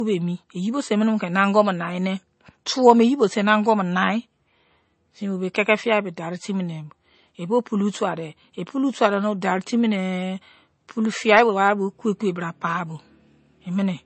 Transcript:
kokabume yeibosei emeni kon aki eneakon bai nai bei keko fiyai bei dari timi nei eboi pulon towaidei pulon fiyai mei daritimine bo kuweikuwei bra paibo